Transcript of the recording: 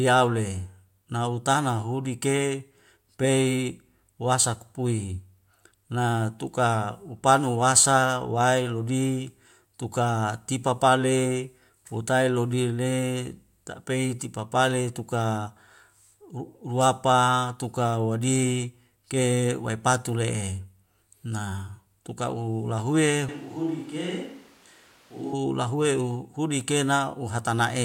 liaule nahutana hudi ke pei wasak pui. na tuka upana u'hasa wai ludi tuka tipa pale hutai lodir le tapei tipa pale tuka ru ruapa tuka wadi ke waipatu le'e na tuka u lahuye u'hudi ke u lahuwe hudi kena u hatana'e